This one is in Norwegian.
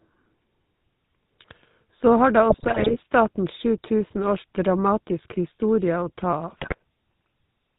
Så har da også øystaten 7000 års dramatisk historie å ta av.